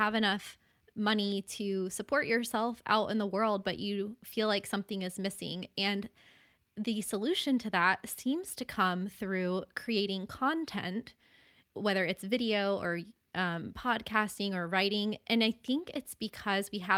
have enough money to support yourself out in the world, but you feel like something is missing. And the solution to that seems to come through creating content, whether it's video or um, podcasting or writing. And I think it's because we have